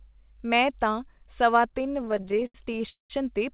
ਮੈਂ ਤਾਂ ਸਵਾ ਤਿੰਨ ਵਜੇ ਸਟੇਸ਼ਨ ਤੇ